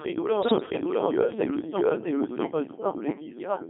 Saint Fridolin de Säckingen est le saint patron de l'église paroissiale